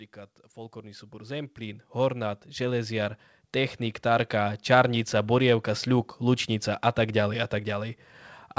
napríklad folklórny súbor Zemplín, Hornát, Železiar, Technik, Tarka, Čarnica, Borievka, Sľuk, Lučnica a tak ďalej a tak ďalej.